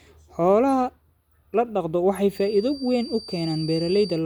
Xoolaha dhaqda waxay faa'iido weyn u keenaan beeralayda